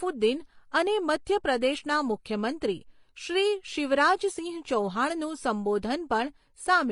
સૌફુદ્દીન અને મધ્યપ્રદેશના મુખ્યમંત્રી શ્રી શિવરાજસિંહ ચૌહાણનું સંબોધન પણ સામેલ